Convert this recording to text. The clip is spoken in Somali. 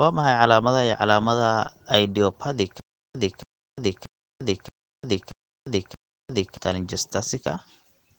Waa maxay calaamadaha iyo calaamadaha idiopathika telangiectasiska?